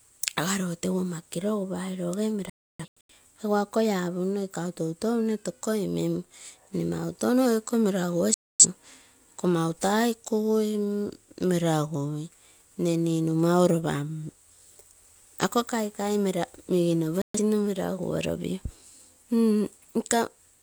aga. Loo tegu ama kirogupa ei roge meraguei, egu akoi apuno eikau toitou nne tokomeng nne mau touno eiko meraguosinuu, iko mau tai kugui meragui, nne ninu mau iko ropa ako kaikai miginopoinu meraguoropio inko